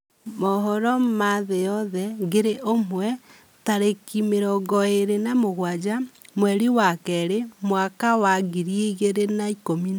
Mohoro ma thĩ yothe ngĩrĩ imwe tarĩkĩ 27 mwerĩ wa kerĩ mwaka wa 2018